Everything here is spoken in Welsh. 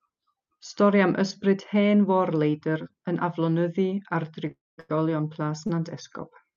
Stori am ysbryd hen fôr-leidr yn aflonyddu ar drigolion Plas Nant Esgob.